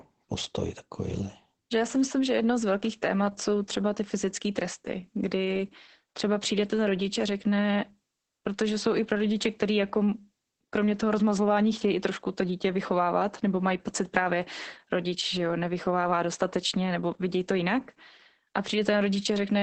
hmm. postoj takovýhle. Že já si myslím, že jedno z velkých témat jsou třeba ty fyzické tresty, kdy třeba přijde ten rodič a řekne, protože jsou i pro rodiče, který jako kromě toho rozmazlování chtějí i trošku to dítě vychovávat, nebo mají pocit právě rodič, že ho nevychovává dostatečně, nebo vidějí to jinak. A přijde ten rodič a řekne,